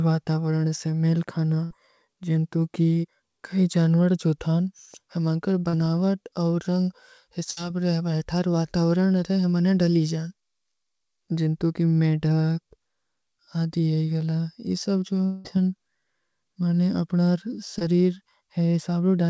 ଵାତାଵରଣ ସେ ମିଲ ଖାନା, ଜିନ୍ଦୁ କି କଈ ଜାନଵର ଜୋ ଥାନ, ହମାଂକର ବନାଵାଦ ଔର ରଂଗ ହିସାବର, ହମାଂକର ଵାତାଵରଣ ଥେ, ହମାଂନେ ଡଲୀ ଜାନ। ଜିନ୍ଦୁ କି ମେଢକ, ଆଦୀ ଯହୀ ଗଲା, ଇସ ସବ ଜୋ ହୈଂ, ହମାଂନେ ଅପନା ସରୀର ହିସାବର